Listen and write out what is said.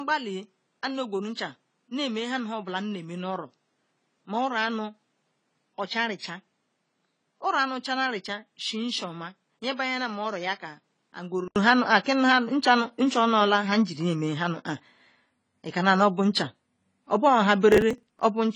guru lnunbola an ne mel nu oro an gururu nchan ma oro nu charichan oro amu chanari chan oshin ma ma yin bilam oro omu oka oro anu ne shin koma anu gwurukeini nchan mulla han guru mel han nu an ika na nunu chan obol han berele obochan